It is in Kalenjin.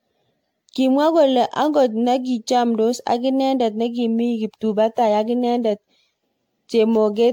Kimwa kole angot nikichamdos akinendet nikimi kiptubatai ak iknendet chemoget